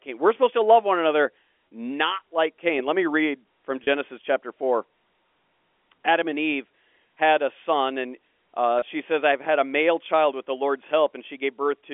Cain. We're supposed to love one another not like Cain. Let me read from Genesis chapter 4. Adam and Eve had a son, and uh, she says, I've had a male child with the Lord's help, and she gave birth